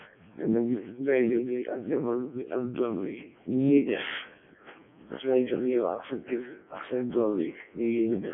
danga gis gaynde bi ak jabar bi ak doom yi nu ñuy def daf lay jox yow ak sa kër ak seen doom yi ni ngeen di def